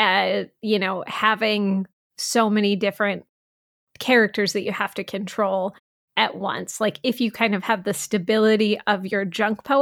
at, uh, you know, having so many different characters that you have to control at once. Like if you kind of have the stability of your junk